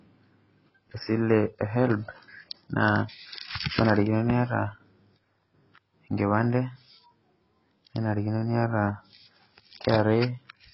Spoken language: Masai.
esile e HELB naa kenarikino niata enkipande kenarikino niata KRA